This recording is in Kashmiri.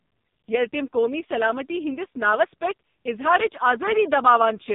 ییٚلہ تم قومی سلامتی ہنٛدس ناوس پیٹھ اظہارٕچ آزٲدی دباوان چھ۔